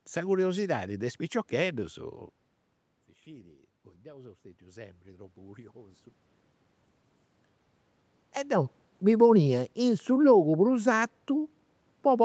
Sa curiosidadi de is piciocheddus, si scidi, poi deu seu stetiu sempri tropu curiosu. E deu mi ponia in su logu prus artu po